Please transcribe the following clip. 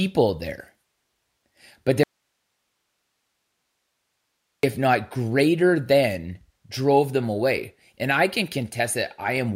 people there. But there if not greater than, drove them away. And I can contest that I am